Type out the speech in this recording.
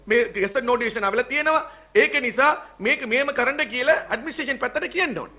මේ ගෙසට් නොටිෆිකේෂන් අවිලා තියෙනවා ඒක නිසා මේක මෙහෙම කරන්න කියලා ඇඩ්මිනිස්ට්‍රේෂන් පැත්තට කියන්න ඕනේ.